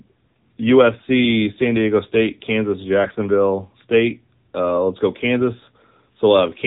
USC, San Diego State, Kansas, Jacksonville State. Uh, let's go Kansas. So we'll have